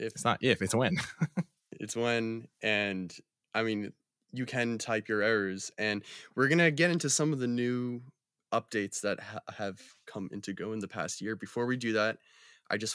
if. It's not if, it's when. it's when. And I mean, you can type your errors. And we're going to get into some of the new updates that ha- have come into go in the past year. Before we do that, I just